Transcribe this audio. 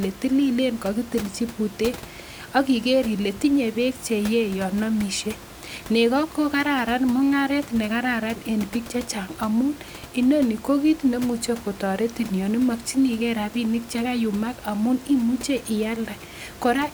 ile tilileen kogitilchii buuteek ak igeer ile tinyee beek cheyee yoon omisyee, nego kogararan mungaret negararan een biik chechang omuun inoni kogiit nemuche kotoretin yoon imokyinigee rabinik chegayumaak amun imuche iaalde, koraa